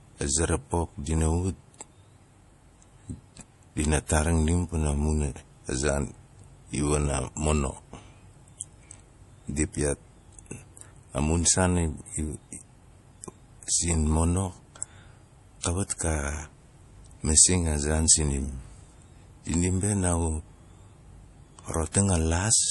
la ze ra pop dina ut, dina faaring nim pana a zaan i wana mono. Di piyaat a mun saan sin mono kawat ka masing a zaan sinim. Sinim be naagu rotang a laas